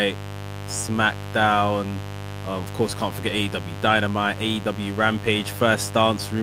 SmackDown. Uh, of course, can't forget AEW Dynamite, AEW Rampage, first dance